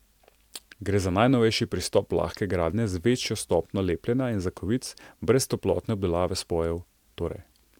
Gre za najnovejši pristop lahke gradnje z večjo stopnjo lepljenja in zakovic, brez toplotne obdelave spojev torej.